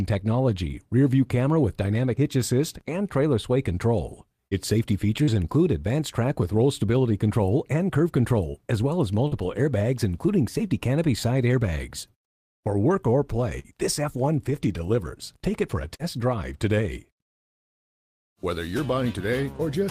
technology, rear view camera with dynamic hitch assist, and trailer sway control. Its safety features include AdvanceTrac with roll stability control and curve control, as well as multiple airbags including safety canopy side airbags. For work or play, this F-150 delivers. Take it for a test drive today. Whether you're buying today or just